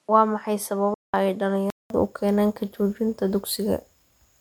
Waa maxay sababaha ay dhalinyaradu u keenaan ka joojinta dugsiga?